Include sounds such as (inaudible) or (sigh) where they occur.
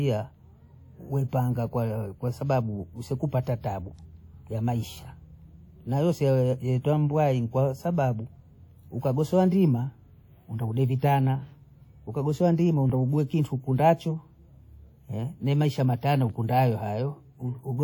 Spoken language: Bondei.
pia hwepanga (hesitation) kwa- kwa sababu usikupata tabu ya Maisha, na yose hayo yaeta mbwai nkwa sababu ukagosoa ndima ntakuda vitana, ukagosoa ndima wenda ugue kintu nkundacho, ne Maisha matana nikundayo hayo, ugoni